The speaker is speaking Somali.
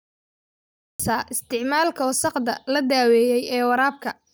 fududaysaa isticmaalka wasakhda la daweeyay ee waraabka.